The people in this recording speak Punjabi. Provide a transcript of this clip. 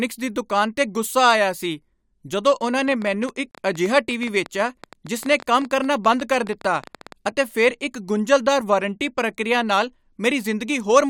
ਦੀ ਦੁਕਾਨ ਤੇ ਗੁੱਸਾ ਆਈਆ ਸੀ ਜਦੋਂ ਉਨ੍ਹਾਂ ਨੇ ਮੈਨੂੰ ਇੱਕ ਅਜਿਹਾ ਟੀਵੀ ਵੇਚਿਆ ਜਿਸ ਨੇ ਕੰਮ ਕਰਨਾ ਬੰਦ ਕਰ ਦਿੱਤਾ ਅਤੇ ਫਿਰ ਇੱਕ ਗੁੰਝਲਦਾਰ ਵਾਰੰਟੀ ਪ੍ਰਕਿਰਿਆ ਨਾਲ ਮੇਰੀ ਜ਼ਿੰਦਗੀ ਹੋਰ